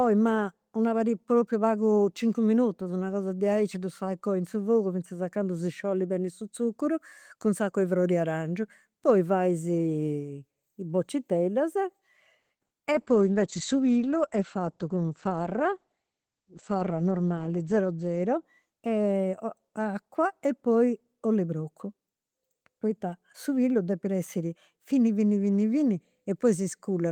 ma una pariga, propriu pagu, cincu minutus, una cosa diaici, ddus fai coi in su fogu finzas a candu si sciollit beni su tzuccuru, cun s'acua 'e fror'e arangiu, poi fais is pociteddas. E poi invecias su pillu est fatu cun farra, farra normali zero zero e e acua e poi oll'e procu. Poita depit essi fini fini fini fini e poi si scullat,